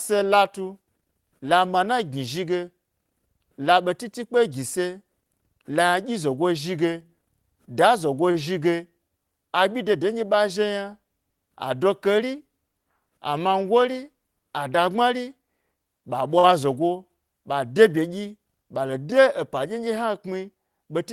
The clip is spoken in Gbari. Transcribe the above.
se latu, la mana gni zhi ge la ɓetiti kpe, gi se, la yna ɗyi zogo zhi ge, da zogo zhige a ɓyi dede nɗye ɓa zhe yna ado keri amangori, adagbmari ɓa ɓwa zogo ɓa de bye ɗyi ɓale de epa ɗyen ɗye hna kpmi, ɓetėtė